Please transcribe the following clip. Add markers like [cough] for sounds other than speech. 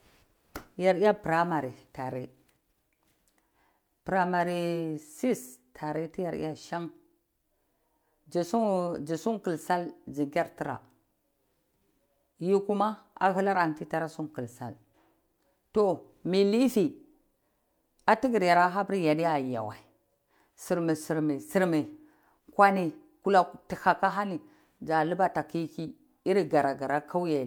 yar muna tare muyi primary six tane [unintelligible] tsi-kl sal ka kyartira, yi kuma ahilani ti siya ku su, to bilofi ahikiri habir yada yawa, sirmi sirmi kwani kamor tuhuku hani saliba ta kurki ti dara laba hanini,